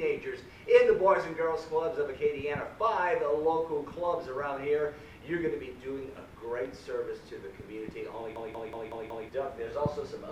teenagers, in the Boys and Girls Clubs of Acadiana, five local clubs around here. You're going to be doing a great service to the community, only duck. There's also some